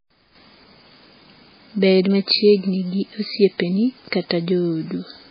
Bed machiegni gi osiepeni kata joodu.